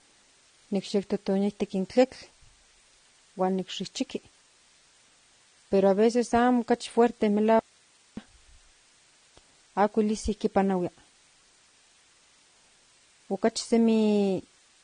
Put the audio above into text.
nik totonia nikan tletl huan nishikchiki pero aveces amo fuerte melahuak ako izi kipanahuia okachi semi